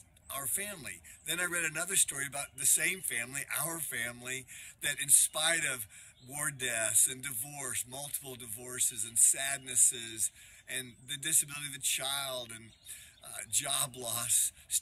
our family. Then I read another story about the same family, our family, that in spite of war deaths and divorce, multiple divorces and sadnesses and the disability of the child and uh, job loss,